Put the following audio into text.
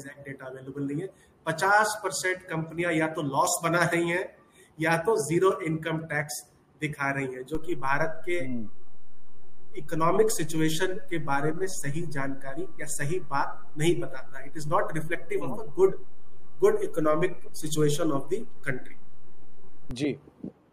Exact date available नहीं है पचास परसेंट कंपनियां या तो लॉस बना रही हैं या तो जीरो इनकम टैक्स दिखा रही हैं जो कि भारत के इकोनॉमिक हम्म। सिचुएशन के बारे में सही जानकारी या सही बात नहीं बताता it is not reflective of a good good economic situation of the country ji